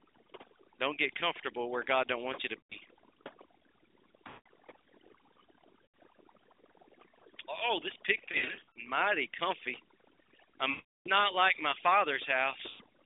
Don't get comfortable where God don't want you to be. oh, this pig pen, it's mighty comfy. I not like my father's house,